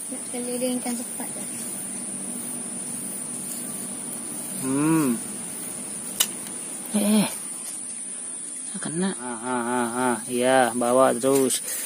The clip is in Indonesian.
cepat. Hmm. Eh. eh. Kena. Ah, ah, ah, ah. Ya, bawa terus.